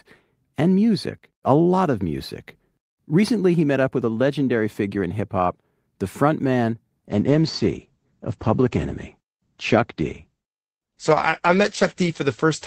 and music, a lot of music. Recently, he met up with a legendary figure in hip hop, the frontman and MC of Public Enemy, Chuck D. So I, I, met Chuck D for the first